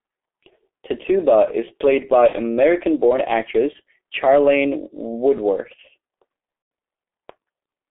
Tituba is played by American born actress, Charlayne Woodworth.